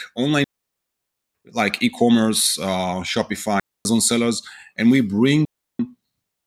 online like e-commerce, uh, Shopify, Amazon sellers, and we bring them